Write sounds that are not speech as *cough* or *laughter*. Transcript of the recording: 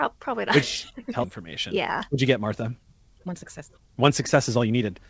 probably not. Which *laughs* tells information. Yeah. What'd you get, Martha? One success. One success is all you needed.